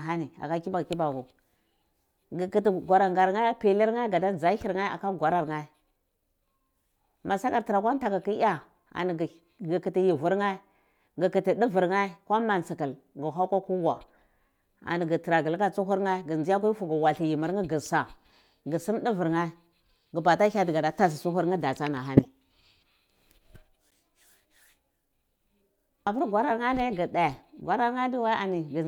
Anahani aka kibaku gha kiti gwarangar nheh pinar nheh gada aka gwaran nheh masukar tara akwa ntaku ki iya ani ghi khiti yivur nheh gu kiti duvet nheh gu pwi mantsikil ko kuga ani gi tra luka tsuhurphe gu wawalti himi nheh ghu sa gir sum duvir nheh gi bata hyati ada tosa tsukur nheh ani datsi ani apir gworar nheh adi guh daadima wia guh